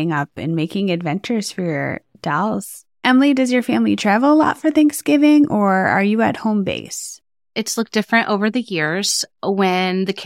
up and making adventures for your dolls. Emily, does your family travel a lot for Thanksgiving or are you at home base? It's looked different over the years. When the